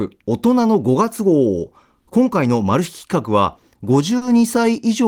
大人の5月号今回のマル秘企画は52歳以上